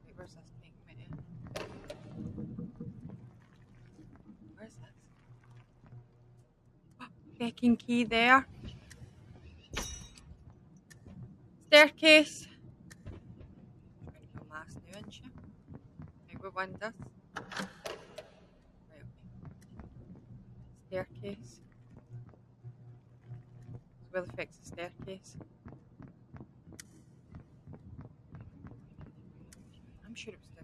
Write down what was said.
looking key there. Staircase. Going to be a now, isn't she? Everyone does. Right, okay. Staircase. So we'll fix the staircase. I'm sure it was down